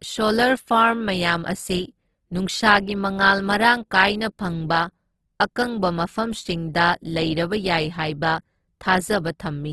Solar farm ꯃꯌꯥꯝ ꯑꯁꯤ ꯅꯨꯡꯁꯥꯒꯤ ꯃꯉꯥꯜ ꯃꯔꯥꯡ ꯀꯥꯏꯅ ꯐꯪꯕ ꯑꯀꯪꯕ ꯃꯐꯝꯁꯤꯡꯗ ꯂꯩꯔꯕ ꯌꯥꯏ ꯍꯥꯏꯕ ꯊꯥꯖꯕ ꯊꯝꯃꯤ꯫